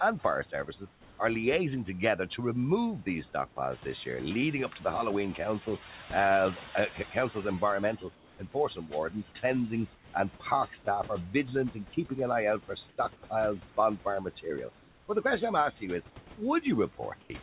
and fire services are liaising together to remove these stockpiles this year, leading up to the Halloween Council, as uh, Council's environmental enforcement wardens, cleansing, and park staff are vigilant in keeping an eye out for stockpiled bonfires farm material. But the question I'm asking you is would you report people